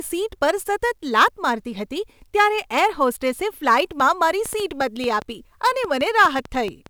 Seat પર સતત લાત મારતી હતી ત્યારે એર હોસ્ટેસે ફ્લાઇટમાં મારી સીટ બદલી આપી અને મને રાહત થઈ.